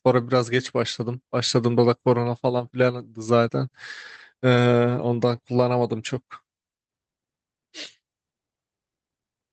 spora biraz geç başladım. Başladığımda da korona falan filandı zaten. Eee, ondan kullanamadım çok.